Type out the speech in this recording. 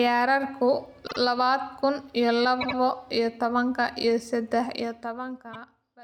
ciyaareedkii labada kun iyo labo iyo tobanka iyo sedax iyo tobanka